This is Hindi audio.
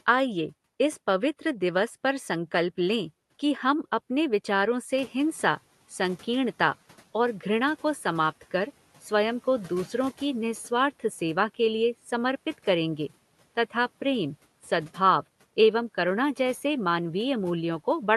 आइए, इस पवित्र दिवस पर संकल्प लें कि हम अपने विचारों से हिंसा, संकीर्णता और घृणा को समाप्त कर स्वयं को दूसरों की निःस्वार्थ सेवा के लिए समर्पित करेंगे तथा प्रेम, सद्भाव एवं करुणा जैसे मानवीय मूल्यों को